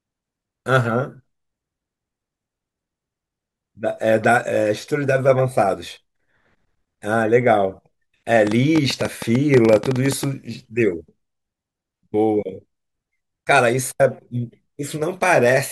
Aham. Da- é, da- é, estrutura de dados avançados. Ah, legal. É, lista, fila, tudo isso deu. Boa. Cara, isso, é- isso não parece,